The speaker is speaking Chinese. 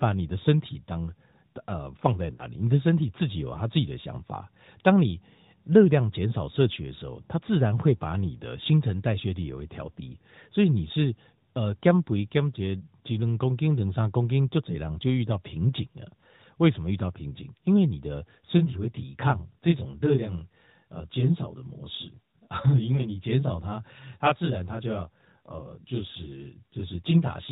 把你的身体当，呃，放在里？你的身体自己有他自己的想法。当你热量减少摄取的时候，它自然会把你的新陈代谢率也会调低。所以你是，呃，减肥减节几公斤、两三公斤就这样就遇到瓶颈了。为什么遇到瓶颈？因为你的身体会抵抗这种热量，呃，减少的模式。因你减少它，它自然它就要呃，就是就是精打细